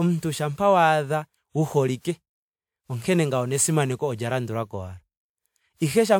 Omuntu shampa waadha wu holike onkene ngawo nesimaneko olya landula ko ashike